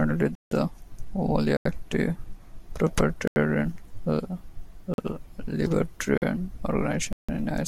currently the only active propertarian libertarian organization in